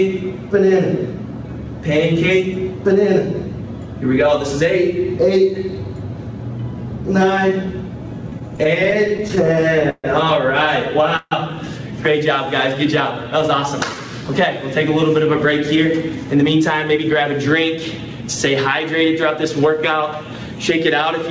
Pancake. Banana. Pancake. Banana. Here we go. This is eight. Eight. Nine. And 10. All right. Wow. Great job, guys. Good job. That was awesome. Okay, we'll take a little bit of a break here. In the meantime, maybe grab a drink. Stay hydrated throughout this workout. Shake it out if